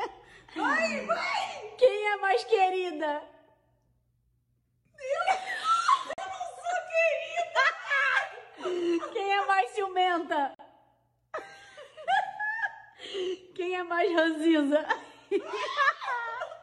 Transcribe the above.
Vai, vai! Quem é mais querida? Eu, eu não sou querida! Quem é mais ciumenta? Quem é mais ranzinza?